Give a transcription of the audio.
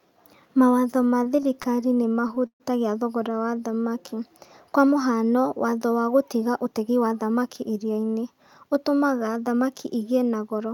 Mawatho ma thirikari nĩ mahutagia thogora wa thamaki, kwa mũhano, watho wa gũtiga ũtegi wa thamaki iria-inĩ, ũtũmaga thamaki igĩe na goro,